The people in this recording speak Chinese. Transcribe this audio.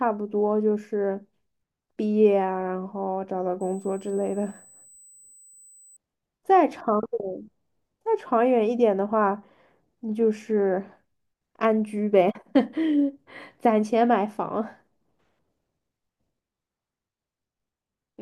不多，就是毕业啊，然后找到工作之类的。再长远，再长远一点的话，你就是安居呗，攒钱买房，